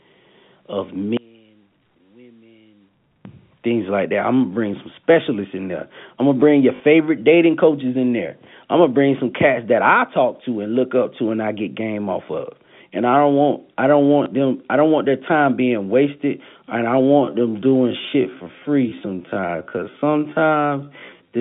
of men, women, things like that. I'm gonna bring some specialists in there. I'm gonna bring your favorite dating coaches in there. I'm gonna bring some cats that I talk to and look up to and I get game off of. And I don't want I don't want them I don't want their time being wasted and I don't want them doing shit for free sometimes cuz sometimes the